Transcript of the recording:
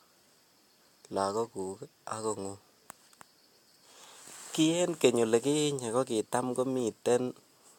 lokokuk ak kong'ung, kii en keny olikinye ko kitam komiten,